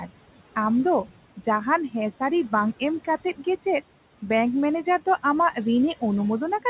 ! ᱟᱢ ᱫᱚ ᱡᱟᱦᱟᱱ ᱦᱮᱸ ᱥᱟᱹᱨᱤ ᱵᱟᱝ ᱮᱢ ᱠᱟᱛᱮᱫ ᱜᱤ ᱪᱮᱫ ᱵᱮᱝᱠ ᱢᱮᱱᱮᱡᱟᱨ ᱫᱚ ᱟᱢᱟᱜ ᱨᱤᱱᱼᱮ ᱚᱱᱩᱢᱳᱫᱚᱱ